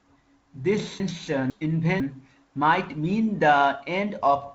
This invention might mean the end of